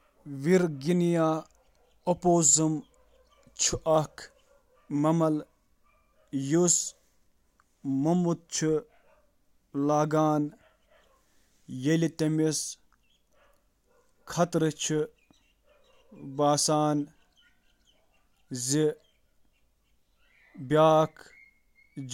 واریاہ تھنہٕ دار جانور چھِ یِم خطرٕ وِزِ موٗدمُت گِنٛدنہٕ خٲطرٕ زاننہٕ چھِ یِوان، یِمَن منٛز ورجینیا اوپوسم، بطخ